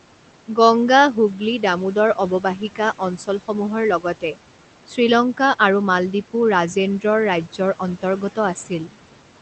গঙ্গা হুগলী দামোদৰ অববাহিকা অঞ্চলসমূহৰ লগতে শ্ৰীলংকা আৰু মালদ্বীপো ৰাজেন্দ্ৰৰ ৰাজ্যৰ অন্তৰ্গত আছিল।